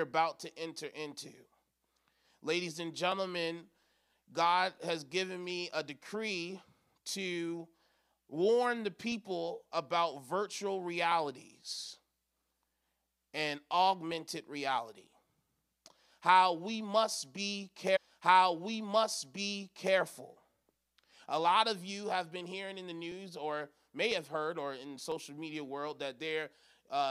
about to enter into. Ladies and gentlemen, God has given me a decree to warn the people about virtual realities and augmented reality. How we must be careful. A lot of you have been hearing in the news or may have heard or in social media world that there uh,